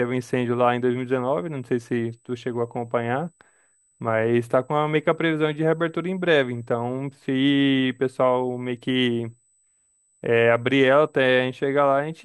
teve um incêndio lá em 2019, não sei se tu chegou a acompanhar, mas está com a, meio que a previsão de reabertura em breve. Então, se o pessoal meio que é, abrir ela até a gente chegar lá, a